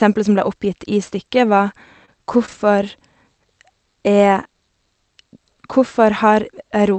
eksempelet som ble oppgitt i stykket, var hvorfor er hvorfor har